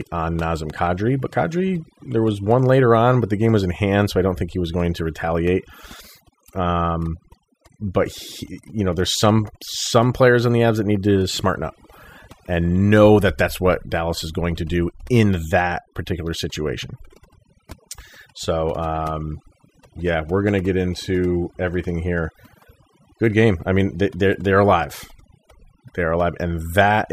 on Nazem Kadri. But Kadri, there was one later on, but the game was in hand, so I don't think he was going to retaliate. Um, but he, you know, there's some some players in the Avs that need to smarten up and know that that's what Dallas is going to do in that particular situation. So, um, yeah, we're gonna get into everything here. Good game. I mean, they, they're they're alive they are alive, and that